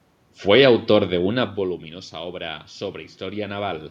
Fue autor de una voluminosa obra sobre historia naval,